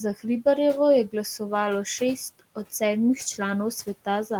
Za Hribarjevo je glasovalo šest od sedmih članov sveta